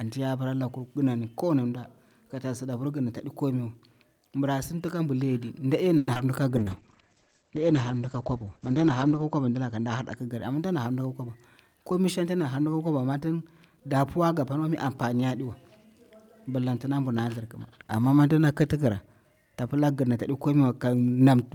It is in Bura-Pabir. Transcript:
anti ya pilalagi ginan kowanin mda kata sinda abir ginan taɗi komiwa mbura si mti kamwo liye diy ndadena har mdi ka ginawa nda ɗena har mda ka kwabawa mi ndana har mdi ka kwaba mdilaka nda harɗa kikari amma ndana har mdi ka kwabawa ko mishan ti nda na har ni ka kwaba tin da puwa gapan wami ampaniya ɗiwa ballentana mbur na thlirkima ama mimdina kiti yira ta pila gina taɗi komiwa kannam